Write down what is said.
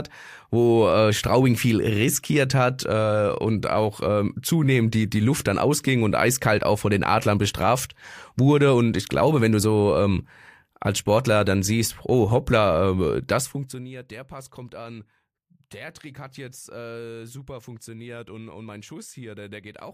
wo äh, Straubing viel riskiert hat äh, und auch äh, zunehmend die, die Luft dann ausging und eiskalt auch vor den Adlern bestraft wurde. Und ich glaube, wenn du so ähm, als Sportler dann siehst, oh hoppla, äh, das funktioniert, der Pass kommt an, der Trick hat jetzt äh, super funktioniert und, und mein Schuss hier, der, der geht auch